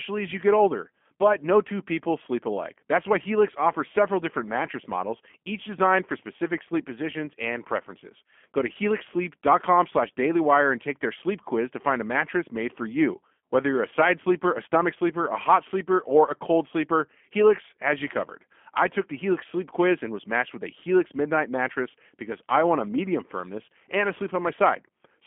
as you get older, but no two people sleep alike. That's why Helix offers several different mattress models, each designed for specific sleep positions and preferences. Go to HelixSleep.com slash DailyWire and take their sleep quiz to find a mattress made for you. Whether you're a side sleeper, a stomach sleeper, a hot sleeper, or a cold sleeper, Helix has you covered. I took the Helix sleep quiz and was matched with a Helix midnight mattress because I want a medium firmness and a sleep on my side.